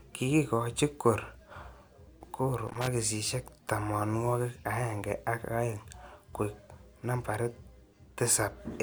Kikikoji Gor makishek tamanwakik aeng ak aeng koek nambarit tisab